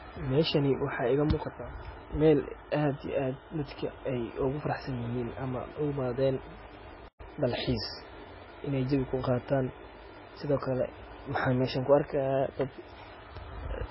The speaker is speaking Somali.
Meshani waxa iga muqataa meel aad ii aad dadka ay ugu faraxsanyahin ama u imadeen dalxis, Ina jawi kuqataan. sidookale maxa meshan ku arkahaya dad,